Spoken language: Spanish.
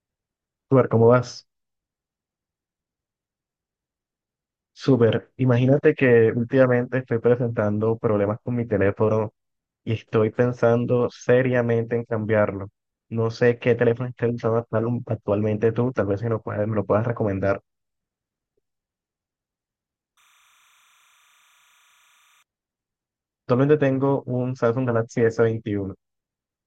Súper, ¿cómo vas? Súper. Imagínate que últimamente estoy presentando problemas con mi teléfono y estoy pensando seriamente en cambiarlo. No sé qué teléfono estás usando actual- um, actualmente tú, tal vez si lo puedes- me lo puedas recomendar. Actualmente tengo un Samsung Galaxy s veintiuno.